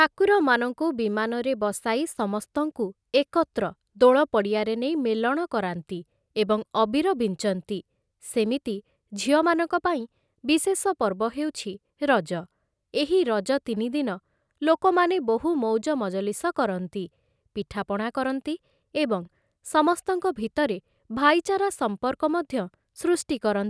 ଠାକୁରମାନଙ୍କୁ ବିମାନରେ ବସାଇ ସମସ୍ତଙ୍କୁ ଏକତ୍ର ଦୋଳ ପଡ଼ିଆରେ ନେଇ ମେଲଣ କରାନ୍ତି ଏବଂ ଅବିର ବିଞ୍ଚନ୍ତି ସେମିତି ଝିଅମାନଙ୍କ ପାଇଁ ବିଶେଷ ପର୍ବ ହେଉଛି ରଜ ଏହି ରଜ ତିନିଦିନି ଲୋକମାନେ ବହୁ ମୌଜ ମଜଲିସ କରନ୍ତି ପିଠାପଣା କରନ୍ତି ଏବଂ ସମସ୍ତଙ୍କ ଭିତରେ ଭାଇଚାରା ସମ୍ପର୍କ ମଧ୍ୟ ସୃଷ୍ଟି କରନ୍ତି